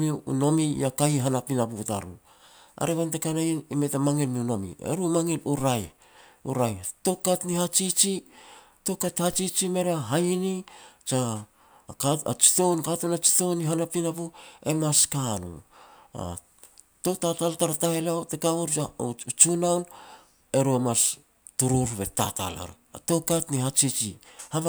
mea u nome ya kai i han a pinapo tariru. A revan te ka ria ien e mei ta mangil mea u nome, eru i mangil u raeh. U raeh. Toukat ni hajiji, toukat te hajiji me ria hahine, jia jitoun katun a jitoun ni han a pinapo, e mas ka haraeh er. Tou tatal tara taheleau te ka war u junoun, eru e mas turur be te tatal ar, a toukat ni hajiji, habang